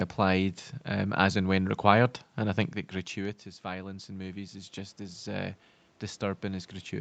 applied um, as and when required, and I think that gratuitous violence in movies is just as uh, disturbing as gratuitous